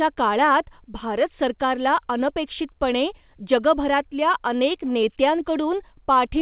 काळात भारत सरकारला अनपेक्षितपणे जगभरातल्या अनेक नेत्यांकडून पाठिंबा